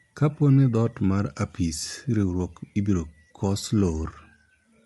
kapo ni dhoot mar apis riwruok ibiro kos lor